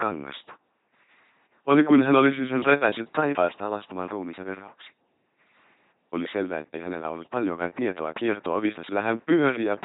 kangasta. Oli kuin hän olisi sen repäissyt taivaasta alastamaan ruuminsa verhoksi. Oli selvää, ettei hänellä ollut paljonkaan tietoa kierto-ovista, sillä hän pyöri ja